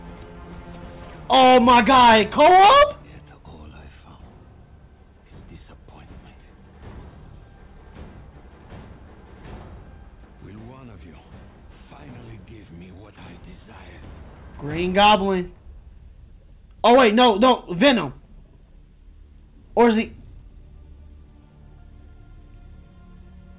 Oh my god, co-op? Yet all I found is disappointment. Will one of you finally give me what I desire? Green Goblin. Oh wait, no, no, Venom. Or is the